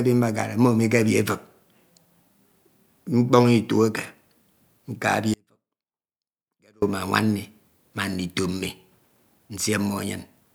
ebi mmakara nyekanam ke ebi efik mkpoñ itie eke nka ebi ma nwam nni ma ndito mmi nsie mmo anyin